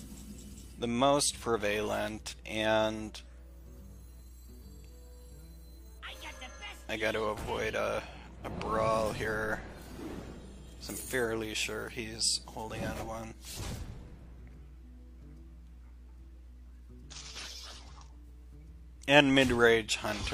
the most prevalent, and I got to avoid a, a brawl here. So I'm fairly sure he's holding on to one. And mid-range hunter.